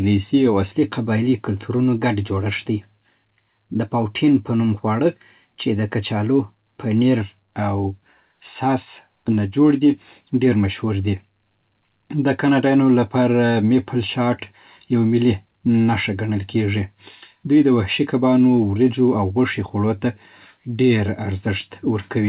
انګلیسي او اصلي قبایلي کلتورونو ګډ جوړښت لري. د پاوټین په نوم خواړه، چې د کچالو، پنیر او ساس نه جوړ دی، ډېر مشهور دی. د کاناډایانو لپاره میپل شات یو ملي نښه ګڼل کېږي. دوی د وحشي کبانو، وریجو او غوښې خوړو ته ډېر ارزښت ورکوي